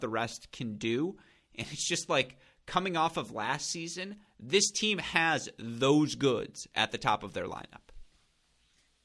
the rest can do. And it's just like coming off of last season, this team has those goods at the top of their lineup.